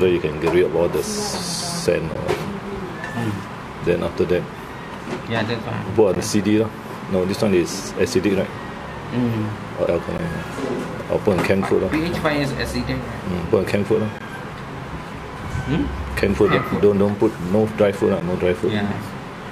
that you can get rid of all the sand. Mm. Then after that, yeah, that's one. Put on the CD. Lah. No, this one is acidic, right? Mm. Or alkaline. Right? Or put on canned food. Lah. pH 5 is acidic. Mm, put on canned food. Lah. Hmm? Canned food. Canned food. Don't, don't put no dry food. Lah, no dry food. Yeah.